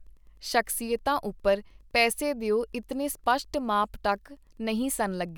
ਸ਼ਖਸੀਅਤਾਂ ਉਪਰ ਪੈਸੇ ਦਿਓ ਇਤਨੇ ਸਪਸ਼ਟ ਮਾਪ-ਟੱਕ ਨਹੀਂ ਸਨ ਲੱਗੇ.